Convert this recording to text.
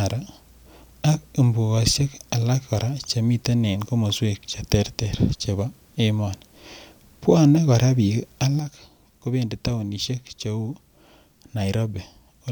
mara ak mbukoshek alak chemiten en komoswek cheterter chebo emoni bwonei kora biik alak kobendi taonishek cheu Nairobi